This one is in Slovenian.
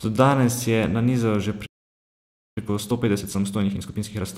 Do danes je nanizal že preko sto petdeset samostojnih in skupinskih